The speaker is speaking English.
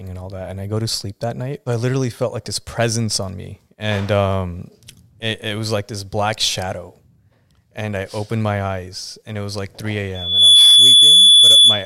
and all that, and I go to sleep that night. I literally felt like this presence on me, and um, it, it was like this black shadow and I opened my eyes, and it was like 3 a.m. and I was sleeping, but uh, my